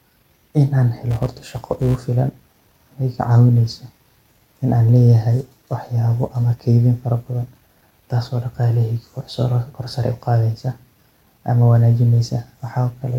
in an helo horta shaqa igu filan oo I caawineyso, in an leyahay wax yabo ama keydin fara badan taaso dhaqahaley sarey u qaadeysa ama wanajineysa ,waxa kale